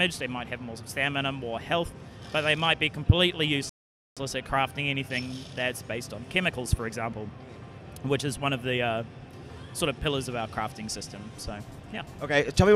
they might have more stamina, more health, but they might be completely useless at crafting anything that's based on chemicals, for example, which is one of the uh, sort of pillars of our crafting system. So, yeah. Okay, tell me